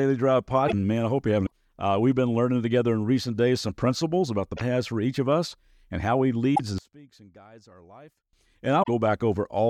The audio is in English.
Daily Drive Podcast. and man, I hope you're having Uh, we've been learning together in recent days some principles about the has for each of us and how He leads and speaks and guides our life. And I go back over all